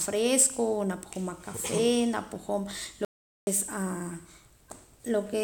afresco o na pujuum a kapee na pujuum lo es a lo que